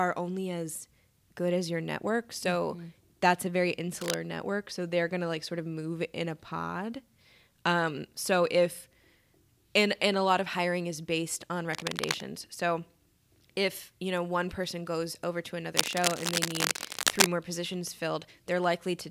are only as good as your network. So mm-hmm. that's a very insular network. So they're going to like sort of move in a pod. Um, so if, and, and a lot of hiring is based on recommendations. So if you know one person goes over to another show and they need three more positions filled they're likely to